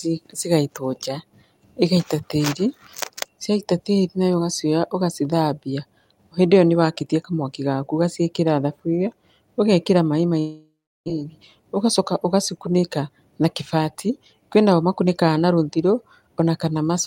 ci cigaitwo nja, igaita tĩri, ciaita tĩri nawe ũgacioya ũgacithambia, hĩndĩ ĩyo nĩ wakĩtie kamwaki gaku, ũgaciĩkĩra thaburi, ũgekĩra maĩ maigananĩirie, ũgacoka ũgacikunĩka na kĩbati, kwinao makunĩkaga na rũthirũ ona kana